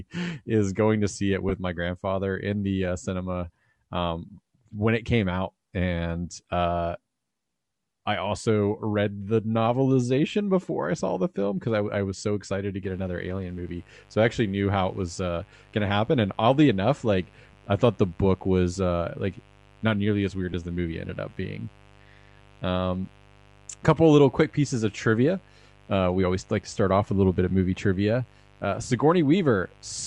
is going to see it with my grandfather in the uh, cinema um, when it came out, and uh, I also read the novelization before I saw the film because I, I, was so excited to get another Alien movie. So I actually knew how it was uh, going to happen. And oddly enough, like I thought the book was uh, like not nearly as weird as the movie ended up being. A um, couple little quick pieces of trivia. Uh, we always like to start off with a little bit of movie trivia. Uh, Sigourney Weaver